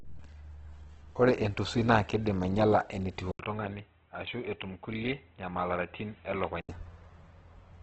ore entusui na kindim anyiala enetiu oltungani, ashu etu kulie nyamaritin elukunya.